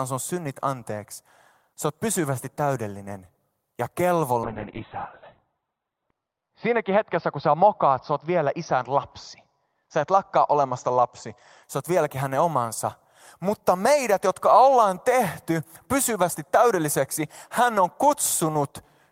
sun synnit anteeksi. Sä oot pysyvästi täydellinen ja kelvollinen isälle. Siinäkin hetkessä, kun sä mokaat, sä oot vielä isän lapsi. Sä et lakkaa olemasta lapsi, sä oot vieläkin hänen omansa. Mutta meidät, jotka ollaan tehty pysyvästi täydelliseksi, hän on kutsunut